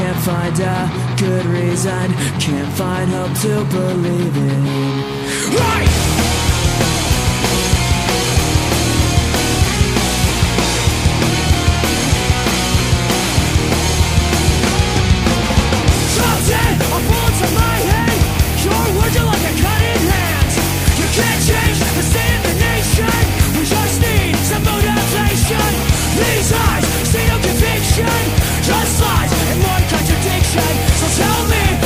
Can't find a good reason, can't find hope to believe in. We just need These eyes